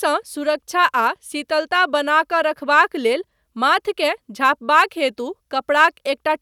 सुरक्षा आ शीतलता बनाकऽ रखबाक लेल, माथकेँ झाँपबाक हेतु, कपड़ाक एकटा